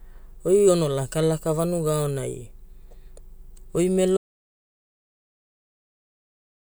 oi ono lakalaka vanuga aonai oi melomelo